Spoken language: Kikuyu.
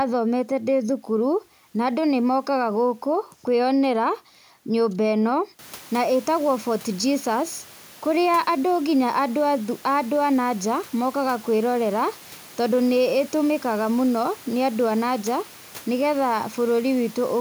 ndathomete ndĩ thukuru na andũ nĩ mokaga gũkũ kwĩyonera nyũmba ĩno na ĩtagwo Fort Jesus kũrĩa andũ nginya andũ a nanja mokaga kũĩrorera tondũ nĩ ĩtũmĩkaga mũno nĩ andũ a nanja nĩgetha bũrũri witũ